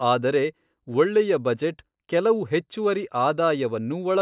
ಆದರೆ ಒಳ್ಳೆಯ ಬಜೆಟ್ ಕೆಲವು ಹೆಚ್ಚುವರಿ ಆದಾಯವನ್ನು